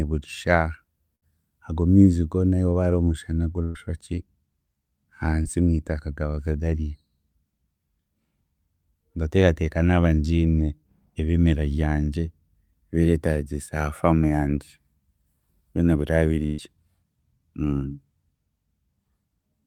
buri shaaha ago miizi go n'hi wo hariho omushana gurashwaki, hansi mwitaka gabaga gariyo, ndateekateeka naaba ngiine, ebimera ryangye, ebireetaagiisa ha farm yangye, byona bira birigye